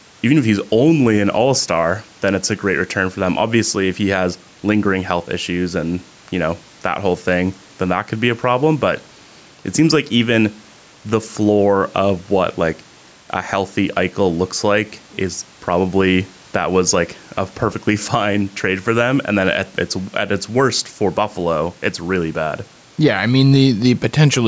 even if he's only an all star, then it's a great return for them. Obviously, if he has lingering health issues and you know that whole thing, then that could be a problem. But it seems like even the floor of what like a healthy Eichel looks like is probably that was like a perfectly fine trade for them, and then at its at its worst for Buffalo, it's really bad. Yeah, I mean the the potential